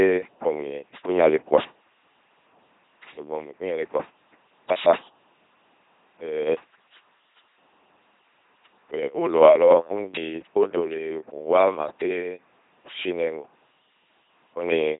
ɔwɛ mù ikúnya le kɔá kása. òlò àlɔ úni ɖìi óɖò lèe úwà màaké fínɛ ùŋò. Úni